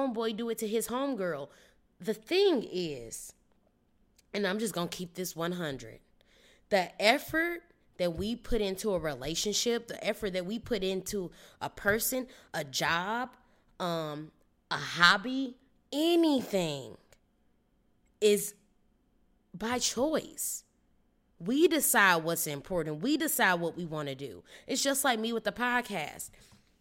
homeboy do it to his homegirl. The thing is, and I'm just gonna keep this 100, the effort that we put into a relationship, the effort that we put into a person, a job, um, a hobby, anything is by choice. We decide what's important. We decide what we want to do. It's just like me with the podcast.